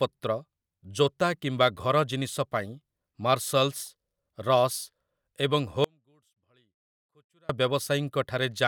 ଜୋତା କିମ୍ବା ଘର ଜିନିଷ ପାଇଁ 'ମାର୍ଶଲ୍‌ସ୍‌ ', 'ରସ୍' ଏବଂ ବ୍ୟବସାୟୀଙ୍କଠାରେ